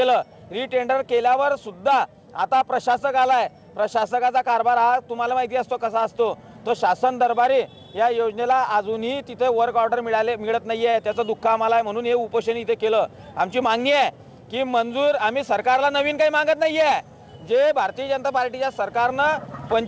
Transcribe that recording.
केलं रिटेंडर केल्यावर सुद्धा आता प्रशासक आला आहे प्रशासकाचा कारभार हा तुम्हाला माहिती असतो कसा असतो तो शासन दरबारी या योजनेला अजूनही तिथे वर्क ऑर्डर मिळाले मिळत नाही आहे त्याचं दुःख आम्हाला आहे म्हणून हे उपोषण इथे केलं आमची मागणी आहे की मंजूर आम्ही सरकारला नवीन काही मागत नाही आहे जे भारतीय जनता पार्टीच्या सरकारनं